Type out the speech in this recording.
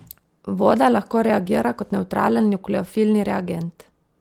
Voda lahko reagira kot nevtralen nukleofilni reagent.